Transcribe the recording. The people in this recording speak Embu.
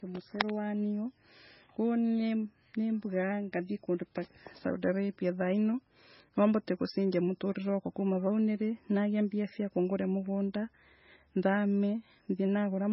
muceru wa niuu. Koguo nie ni nimbugaga ngathie kundu ta Saudi arabia thaino namuate gucenjia muturire wakwa kuuma vau nirii. Nagia mbia ciakwa ngure muganda, ngaarie, nthie nagura